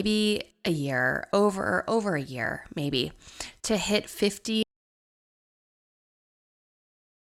maybe a year, over over a year, maybe, to hit 50,000